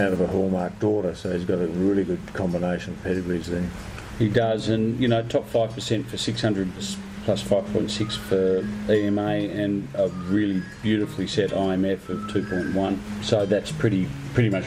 out of a Hallmark daughter, so he's got a really good combination of pedigrees there he does, and you know, top five percent for 600 carcass, plus 5.6 for EMA and a really beautifully set IMF of 2.1. So that's pretty pretty much